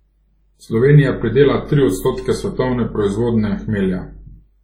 Slovenija pridela tri odstotke svetovne proizvodnje hmelja.